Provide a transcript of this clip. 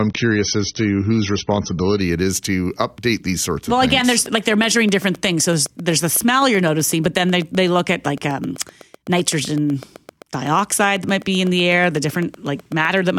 I'm curious as to whose responsibility it is to update these sorts of well, things. again, there's like they're measuring different things. So there's, there's the smell you're noticing, but then they, they look at like um, nitrogen dioxide that might be in the air, the different like matter that